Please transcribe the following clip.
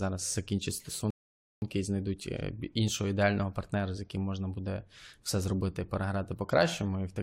зараз закінчать стосунки і знайдуть е, іншого ідеального партнера, з яким можна буде все зробити і переграти по-кращому. І в